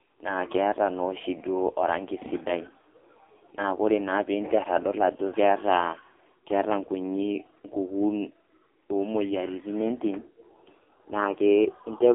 naa keeta naa oshi duo orangi sidai naa kore naa piinter adol ajo keeta keeta nkunyik kukun o moyiaritin entim, naake interu